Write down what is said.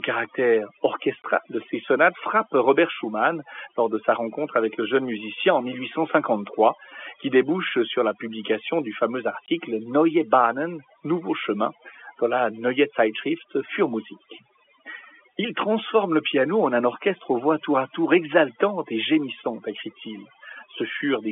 caractère orchestral de ces sonates frappe Robert Schumann lors de sa rencontre avec le jeune musicien en 1853, qui débouche sur la publication du fameux article Neue Bahnen, Nouveau chemin, dans la Neue Zeitschrift für Musik. Il transforme le piano en un orchestre aux voix tour à tour exaltantes et gémissantes, écrit-il. Ce furent des